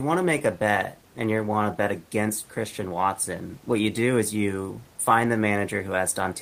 want to make a bet and you want to bet against Christian Watson, what you do is you find the manager who has